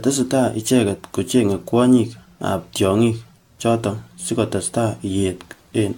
tesetai icheket kochengei kwonyik.ab tyongik. chotok sikotestai iyet eng